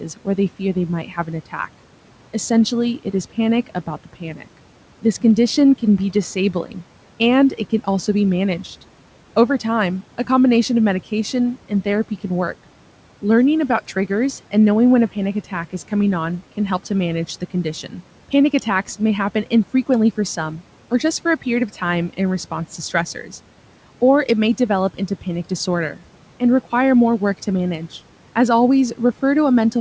where they fear they might have an attack. Essentially, it is panic about the panic. This condition can be disabling, and it can also be managed. Over time, a combination of medication and therapy can work. Learning about triggers and knowing when a panic attack is coming on can help to manage the condition. Panic attacks may happen infrequently for some, or just for a period of time in response to stressors, or it may develop into panic disorder and require more work to manage. As always, refer to a mental